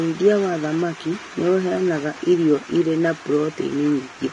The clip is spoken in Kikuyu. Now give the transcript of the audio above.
Ũrĩithia wa thamaki nĩ ũheanaga irio irĩ na proteini nyingĩ.